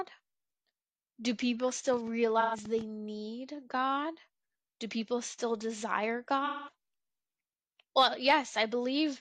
Do people still realize they need God? Do people still desire God? Well, yes, I believe